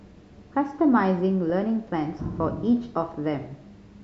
customising learning plans for each of them